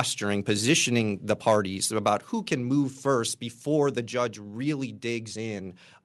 posturing, positioning the parties about who can move first before the judge really digs in